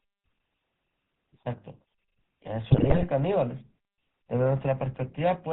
Exacto. Eso es en Caníbales. Desde nuestra perspectiva,